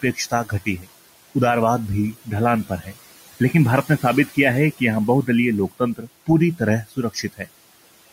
धर्मनिरपेक्षता घटी है उदारवाद भी ढलान पर है लेकिन भारत ने साबित किया है कि यहां बहुदलीय लोकतंत्र पूरी तरह सुरक्षित है